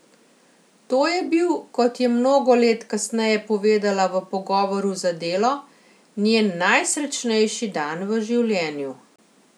To je bil, kot je mnogo let kasneje povedala v pogovoru za Delo, njen najsrečnejši dan v življenju.